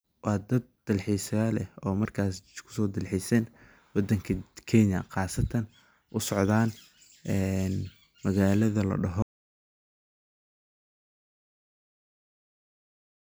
Waa dalxisayal ah oo markas uso dal xisen wadankan Kenya , oo qasatan u socdan magalada ladoho